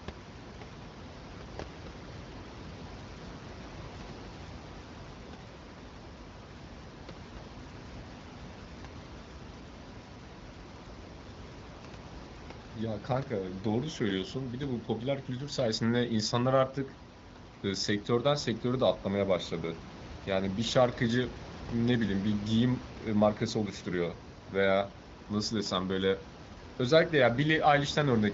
Ya kanka doğru söylüyorsun. Bir de bu popüler kültür sayesinde insanlar artık e, sektörden sektörü de atlamaya başladı. Yani bir şarkıcı ne bileyim bir giyim e, markası oluşturuyor veya nasıl desem böyle özellikle ya Billie Eilish'ten örnek